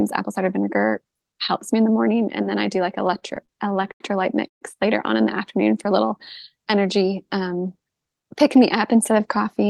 apple cider vinegar helps me in the morning. And then I do like electro electrolyte mix later on in the afternoon for a little energy um, pick me up instead of coffee.